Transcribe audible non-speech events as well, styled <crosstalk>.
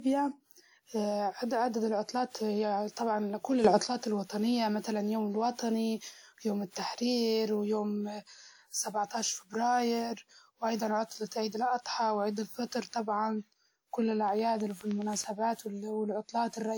ليبيا <hesitation> ع- عدد العطلات <hesitation> طبعاً كل العطلات لكل العطلات الوطنية متلاً اليوم الوطني، يوم التحرير ويوم سبعة عشر فبراير، وأيضاً عطلة عيد الأضحى وعيد الفطر طبعاً كل العطلات